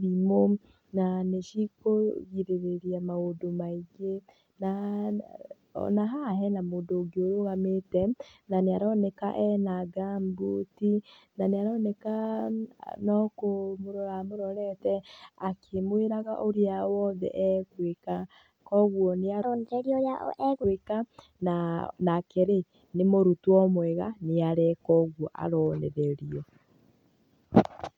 mĩrimũ na nĩ cikũrigĩrĩria maũndũ maingĩ, na haha hena mũndũ ũrũgamĩte na nĩ aroneka ena ngamumbuti, na nĩ aroneka no kũmũrora amũrorete, akĩmwĩraga ũrĩa wothe egwĩka. Koguo nĩ aronererio ũrĩa egũĩka, nake nĩ mũrutwo mwega nĩ areka ũguo aronererio.